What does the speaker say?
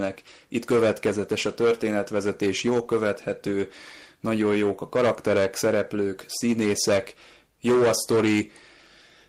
Itt következetes a történetvezetés, jó követhető, nagyon jók a karakterek, szereplők, színészek, jó a sztori,